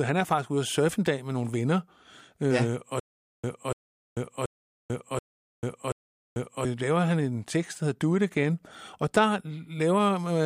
Han er faktisk ude at surfe en dag med nogle venner, øh, ja. og øh, laver han en tekst, der hedder Do It Again, og der laver øh,